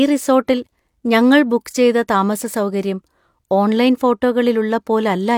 റിസോർട്ടിൽ ഞങ്ങൾ ബുക്ക് ചെയ്ത താമസസൗകര്യം ഓൺലൈൻ ഫോട്ടോകളില്‍ ഉള്ള പോലല്ല